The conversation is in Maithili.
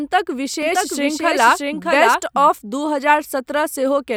विशेष शृंखला , बेस्ट ऑफ दू हजार सत्रह सेहो